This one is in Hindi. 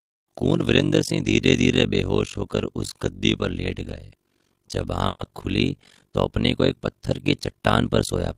कुंवर वीरेंद्र सिंह धीरे धीरे बेहोश होकर उस गद्दी पर लेट गए जब आंख खुली तो अपने को एक पत्थर की चट्टान पर सोया